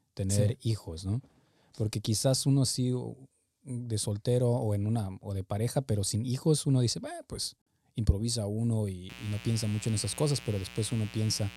tener hijos, ¿no? Porque quizás uno sí de soltero o en una o de pareja, pero sin hijos, uno dice, pues improvisa uno y, no piensa mucho en esas cosas, pero después uno piensa,